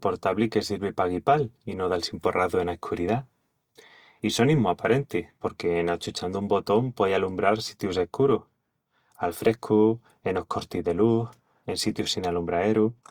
portabli que sirvi pa guipal i no dal-si un porrazu ena escuridá. I sonin mu aparentis porque en achuchandu un botón puei alumbral sitius escurus: al frescu, enos cortis de lus, en sitius sin alumbraeru...